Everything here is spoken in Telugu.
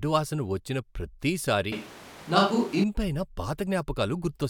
వాసన వచ్చిన ప్రతిసారీ నాకు ఇంపైన పాత జ్ఞాపకాలు